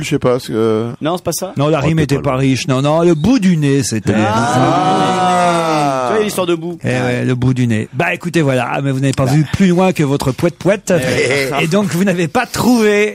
je sais pas. Euh, non, c'est pas ça. Non, la oh, rime était pas, riche. Non, non, le bout du nez, c'était. Ah, ah. l'histoire de bout. Eh ouais, le bout du nez. Bah écoutez, voilà, ah, mais vous n'avez pas vu plus loin que votre poète-poète. Eh Et donc, vous n'avez pas trouvé